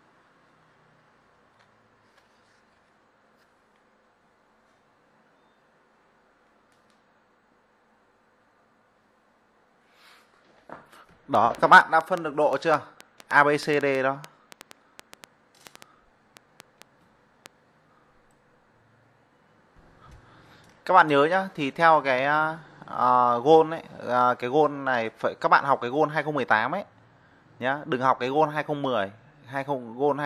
Đó, các bạn đã phân được độ chưa? ABCD đó. Các bạn nhớ nhá, thì theo cái uh, à, à, gôn ấy, uh, cái gôn này phải các bạn học cái gôn 2018 ấy nhá, đừng học cái gôn 2010, 20 gôn